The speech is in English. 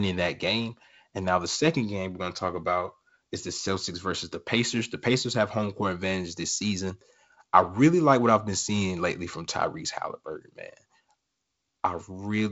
winning that game. And now the second game we're going to talk about it's the Celtics versus the Pacers. The Pacers have home court advantage this season. I really like what I've been seeing lately from Tyrese Haliburton, man. I really